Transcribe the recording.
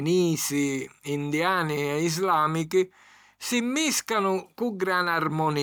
cinisi, indiani e islàmichi si mmìscanu cu gran armonìa.